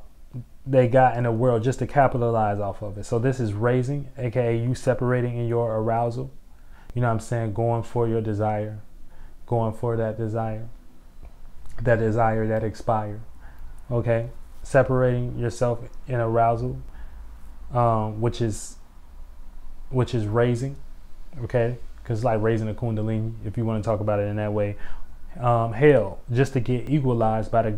they got in the world just to capitalize off of it. So this is raising, aka you separating in your arousal. You know what I'm saying? Going for your desire, going for that desire, that desire that expire. Okay, separating yourself in arousal, um, which is, which is raising. Okay, because like raising the kundalini, if you want to talk about it in that way. Um, hell, just to get equalized by the